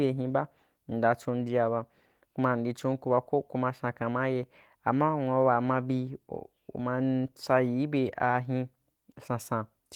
hinba mnda chonjia ba kuma mndī chonku ba ko kuma sakama ye ama nwuawa ma bi uma tsayī ibe ahin sansan